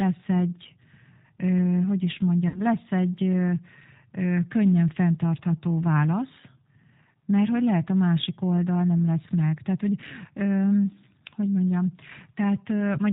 lesz egy, ö, hogy is mondjam, lesz egy ö, ö, könnyen fenntartható válasz, mert hogy lehet a másik oldal nem lesz meg. Tehát, hogy ö, hogy mondjam, tehát ö,